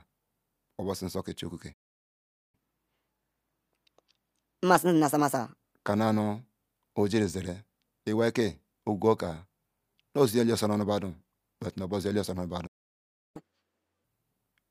obe nso ke chikeke nma nu zim na sayoka ojiri zeri iwai ke okwuga oka nu zilali osununu badou bet nu bu zuyali oso nu nu badu